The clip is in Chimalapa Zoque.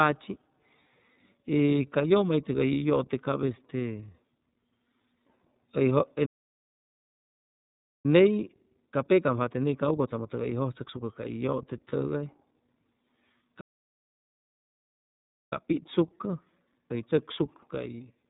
pachi y ca yʉmaytʉgay yʉte cap este ca pecam jate ney ca ʉcʉtzamʉ tʉgay hʉy jʉjchʉcsucʉ cay yʉte tʉgay cap pitsucʉ hʉy chʉcsucʉ cay